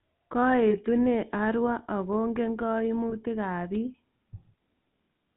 Koetune Arua akongen kaimutik ap piik.